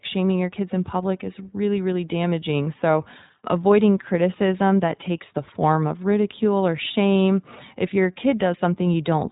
Shaming your kids in public is really, really damaging. So, avoiding criticism that takes the form of ridicule or shame. If your kid does something you don't